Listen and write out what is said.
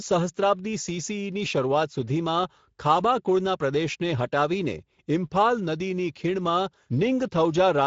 સહસ્ત્રાબ્દી સી.સી.ઈ.ની શરૂઆત સુધીમાં, ખાબા કુળના પ્રદેશને હટાવીને, ઇમ્ફાલ નદીની ખીણમાં નિંગથૌજા